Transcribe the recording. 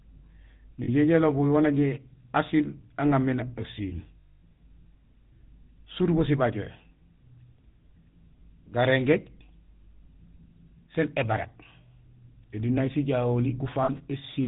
nijool jo ilibul asiil aŋamé nasiil: surubo sibajowo; garingééj sén ébara. Ēli nay sijaholi gufaan ésiil